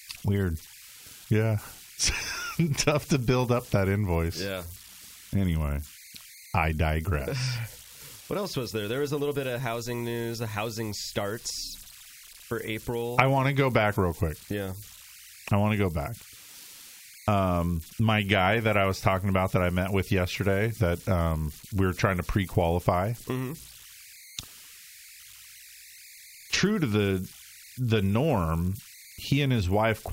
Weird. Yeah. tough to build up that invoice. Yeah. Anyway, I digress. what else was there? There was a little bit of housing news. The housing starts for April. I want to go back real quick. Yeah. I want to go back. Um, my guy that I was talking about that I met with yesterday that um, we were trying to pre qualify. Mm-hmm. True to the the norm, he and his wife